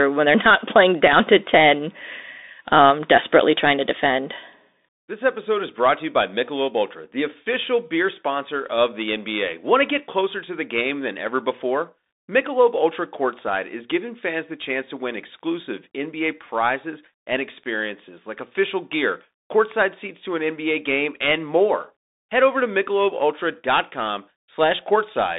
when they're not playing down to 10, um, desperately trying to defend. This episode is brought to you by Michelob Ultra, the official beer sponsor of the NBA. Want to get closer to the game than ever before? Michelob Ultra Courtside is giving fans the chance to win exclusive NBA prizes and experiences like official gear, courtside seats to an NBA game, and more. Head over to michelobultra.com slash courtside